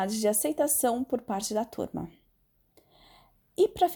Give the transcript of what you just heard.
de aceitação por parte da turma. E para